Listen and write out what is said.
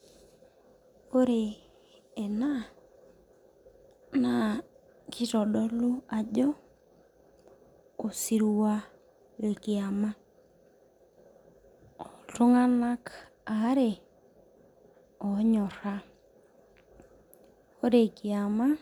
Ore ena naa, kitodolu ajo osirua le kiama. Iltunganak aare onyora. Ore kiama